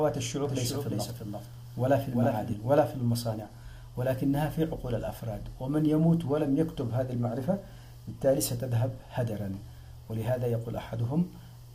الشعوب ليس في النفط ولا في المعادن ولا في المصانع ولكنها في عقول الأفراد ومن يموت ولم يكتب هذه المعرفة بالتالي ستذهب هدرا ولهذا يقول أحدهم